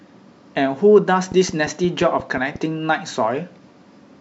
and who does this nasty job of collecting night soil